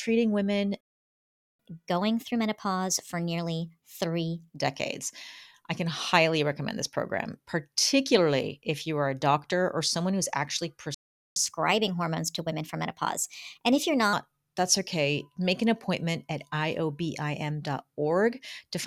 treating women going through menopause for nearly three decades. I can highly recommend this program, particularly if you are a doctor or someone who's actually prescribing hormones to women for menopause. And if you're not, that's okay. Make an appointment at iobim.org to